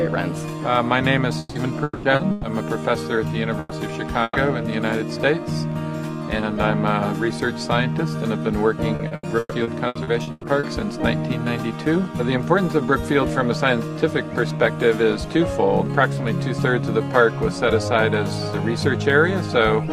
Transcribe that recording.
wrens. Uh, my name is Stephen Pruett Jones. I'm a professor at the University of Chicago in the United States and I'm a research scientist and have been working at Brookfield Conservation Park since 1992. The importance of Brookfield from a scientific perspective is twofold. Approximately two-thirds of the park was set aside as a research area, so